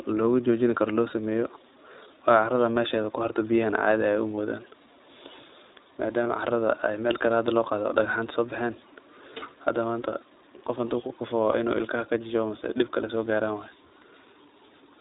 loogu joojini karo loo sameeyo oo aradan meesheeda ku xerto biyahana aadi ay umoodaan, maadaam arada ay meel kale hada loo qaadey oo dhagaxanta soo baheen. Hada maanta qof haduu kukufo waa inuu ilkaha kajajabo mise dhib kale soo gaaraan waay.